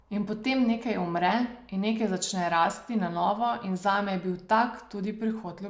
In potem nekaj umre in nekaj začne rasti na novo in zame je bil tak tudi prihod v